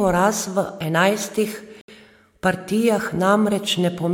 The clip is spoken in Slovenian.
poraz v enajstih partijah namreč ne